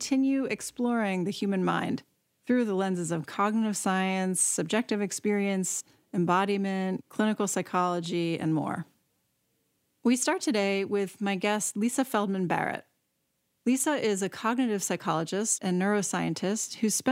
continue exploring the human mind through the lenses of cognitive science, subjective experience, embodiment, clinical psychology, and more. We start today with my guest, Lisa Feldman Barrett. Lisa is a cognitive psychologist and neuroscientist who spent